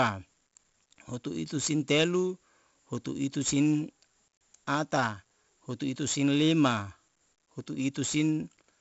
hutu itu sin telu hutu itu sin ata hutu itu sin lima hutu itu sin